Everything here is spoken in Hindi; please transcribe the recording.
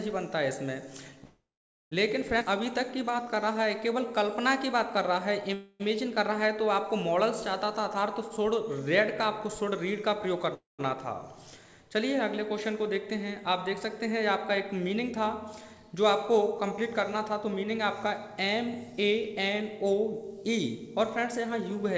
सही बनता है इसमें लेकिन फ्रेंड्स अभी तक की बात कर रहा है केवल कल्पना की बात कर रहा है इमेजिन कर रहा है तो आपको मॉडल्स चाहता था अथार तो सोड रेड का आपको सोड रीड का प्रयोग करना था चलिए अगले क्वेश्चन को देखते हैं आप देख सकते हैं आपका एक मीनिंग था जो आपको कंप्लीट करना था तो मीनिंग आपका एम ए एन ओ ई और फ्रेंड्स यहाँ यू है